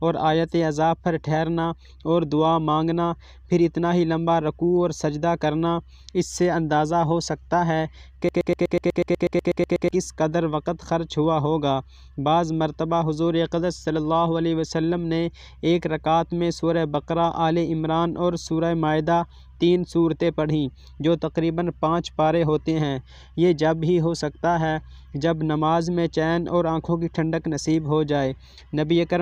और आयत अजाब पर ठहरना और दुआ मांगना फिर इतना ही लंबा रकू और सजदा करना इससे अंदाज़ा हो सकता है कि किस कदर वक़्त ख़र्च हुआ होगा बाज़ मरतबा हजूर कदर सल्ला वसम ने एक रकात में सूर बकरा आल इमरान और सूर मायदा तीन सूरतें पढ़ी जो तकरीबन पाँच पारे होते हैं ये जब ही हो सकता है जब नमाज में चैन और आँखों की ठंडक नसीब हो जाए नबी